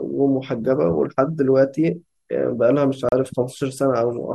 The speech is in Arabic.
ومحجبه ولحد دلوقتي آه، بقالها مش عارف 15 سنه او